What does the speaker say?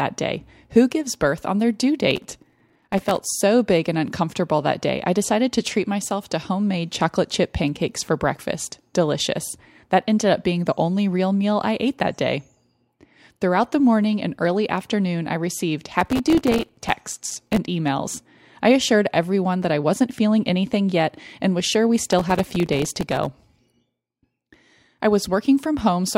that day. Who gives birth on their due date? I felt so big and uncomfortable that day, I decided to treat myself to homemade chocolate chip pancakes for breakfast. Delicious. That ended up being the only real meal I ate that day. Throughout the morning and early afternoon, I received happy due date texts and emails. I assured everyone that I wasn't feeling anything yet and was sure we still had a few days to go. I was working from home, so